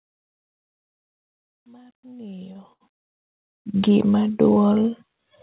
paro mar ngéyo gima duol